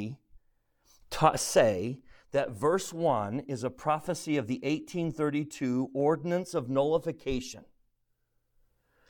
ta- say that verse 1 is a prophecy of the 1832 ordinance of nullification,